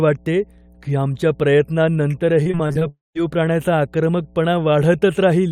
वाटते की आमच्या प्रयत्नांनंतरही माझ्या पाळीव प्राण्याचा आक्रमकपणा वाढतच राहील.